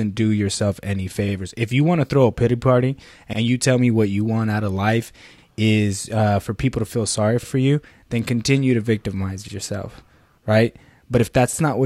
do yourself any favors. If you want to throw a pity party and you tell me what you want out of life is uh, for people to feel sorry for you, then continue to victimize yourself, right? But if that's not